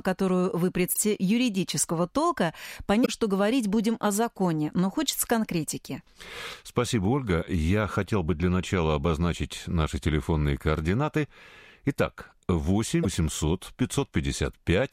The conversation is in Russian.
которую вы представляете, юридического толка, понятно, что говорить будем о законе, но хочется конкретики. Спасибо, Ольга. Я хотел бы для начала обозначить наши телефонные координаты – Итак, 8 800 555